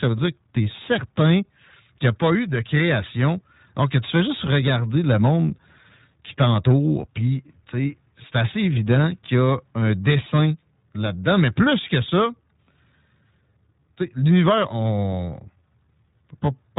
Ça veut dire que tu es certain qu'il n'y a pas eu de création. Alors que tu fais juste regarder le monde qui t'entoure, puis c'est assez évident qu'il y a un dessin là-dedans, mais plus que ça, l'univers, on ne peut pas